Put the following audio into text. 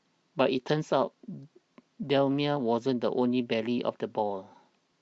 but it turns out Daimler wasn't the only belle of the ball